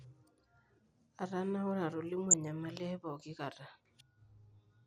'Atanaure atolimu enyamali ai poki kata.